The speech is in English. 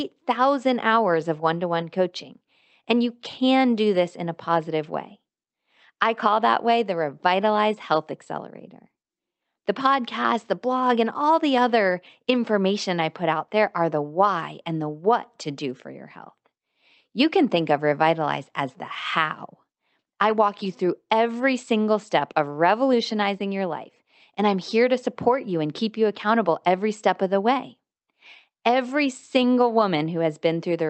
8,000 hours of one to one coaching, and you can do this in a positive way. I call that way the Revitalize Health Accelerator. The podcast, the blog, and all the other information I put out there are the why and the what to do for your health. You can think of Revitalize as the how. I walk you through every single step of revolutionizing your life, and I'm here to support you and keep you accountable every step of the way. Every single woman who has been through the